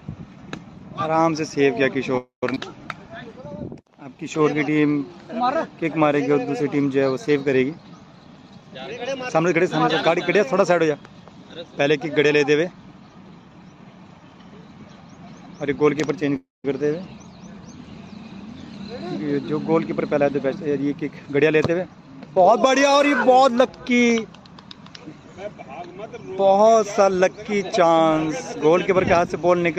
आराम से सेव किया किशोर अब किशोर की टीम किक मारेगी और दूसरी टीम जो है वो सेव करेगी सामने गड़े सामने गाड़ी गड़े थोड़ा साइड हो जा पहले किक गड़े लेते हुए और गोल कीपर चेंज करते हुए जो गोल कीपर पहला है बेस्ट ये किक गड़िया लेते हुए बहुत बढ़िया और ये बहुत लक्की बहुत सा लक्की चांस गोल कीपर के हाथ से बॉल निकल